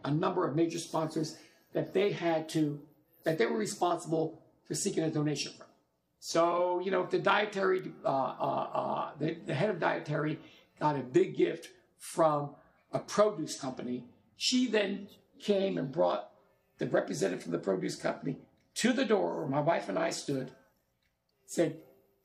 a number of major sponsors that they had to that they were responsible for seeking a donation from. So, you know, the dietary, uh, uh, uh, the, the head of dietary got a big gift from a produce company. She then came and brought the representative from the produce company to the door where my wife and I stood, said,